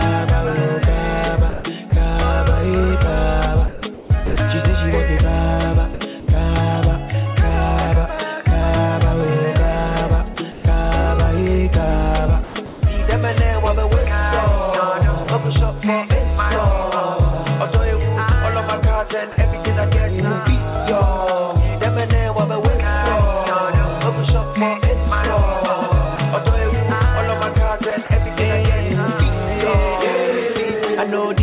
So, i all of my cars and everything I get, yo. Them and them, so. so. i all of my cars and everything I get, yo. I know the